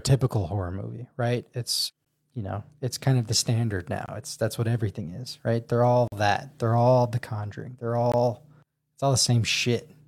horror movie, right? It's you know, it's kind of the standard now. It's that's what everything is, right? They're all that. They're all The Conjuring. They're all it's all the same shit.